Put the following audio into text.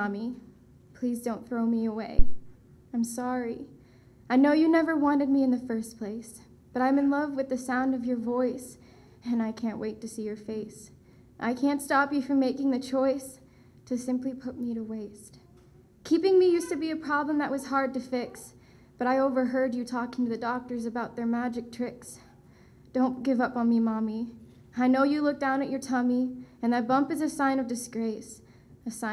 Mommy, please don't throw me away. I'm sorry. I know you never wanted me in the first place, but I'm in love with the sound of your voice, and I can't wait to see your face. I can't stop you from making the choice to simply put me to waste. Keeping me used to be a problem that was hard to fix, but I overheard you talking to the doctors about their magic tricks. Don't give up on me, Mommy. I know you look down at your tummy, and that bump is a sign of disgrace, a sign